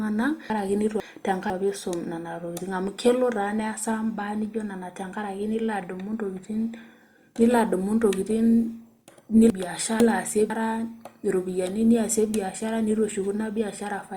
iltunganak tenkaraki apa neitu isum Nena tokiting amu kelo taadi neesa mbaa naijo nena tenkaraki nilo adumu ntokiting nilo aasie biashara neitu eshuku ina biashara